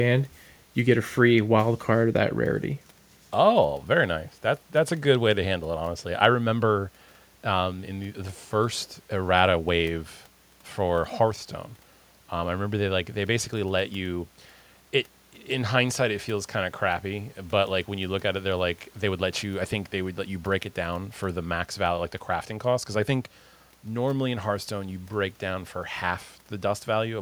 banned, you get a free wild card of that rarity. Oh, very nice. That that's a good way to handle it. Honestly, I remember um, in the, the, first errata wave for Hearthstone, um, I remember they like they basically let you in hindsight, it feels kind of crappy, but like when you look at it, they're like they would let you. I think they would let you break it down for the max value, like the crafting cost, because I think normally in Hearthstone you break down for half the dust value